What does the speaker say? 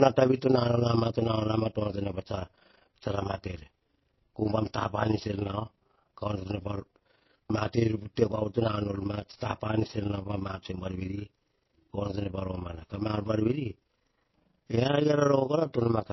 onata vi to na nau na ma, na nau na ma tso onoto na tsa ra mater. Ko umbam ta panis er nau, ka onoto po te kua vori ta panis er nau pa ma tsue buar veri ka onoto pa romana. Ka mar buar veri eyiara rova kora to noma